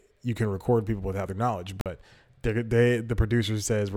you can record people without their knowledge, but they the producer says we're